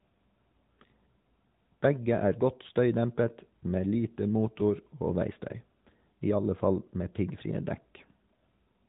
Begge er godt støydempet, med lite motor- og veistøy (i alle fall med piggfrie dekk).